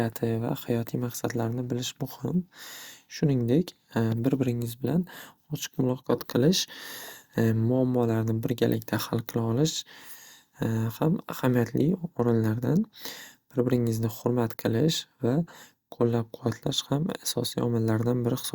va hayotiy maqsadlarini bilish muhim. Shuningdek bir-biringiz bilan ochiq muloqot qilish, muammolarni birgalikda hal qila olish ham ahamiyatli o'rinlardan. Bir-biringizni xurmat qilish va qo'llab quvvatlash ham asosiy omillardan biri